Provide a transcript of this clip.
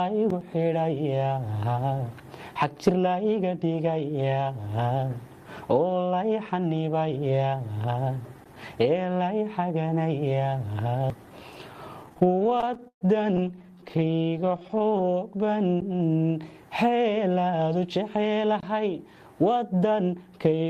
laygu xidhayaa xag jir layga dhigayaa oo lay xanibayaa ee lay xaganayaa wadankayga xoogban xeelaadu jecelahay kayga